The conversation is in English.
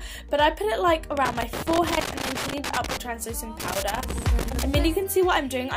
but I put it like around my forehead and then cleaned it up with translucent powder. I mean, you can see what I'm doing. I'm